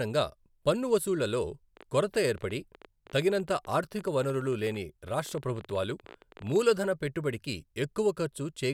పన్ను వసూళ్ళలో కొరత ఏర్పడి తగినంత ఆర్థిక వనరులు లేని రాష్ట్ర ప్రభుత్వాలు మూలధన పెట్టుబడికి ఎక్కువ ఖర్చు